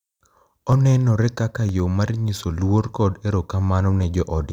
Onenore kaka yo mar nyiso luor kod erokamano ne jood